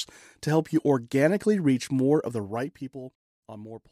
to help you organically reach more of the right people on more